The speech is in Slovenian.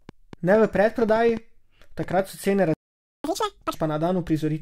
Ne v predprodaji, takrat so cene različne, pač pa na dan uprizoritve.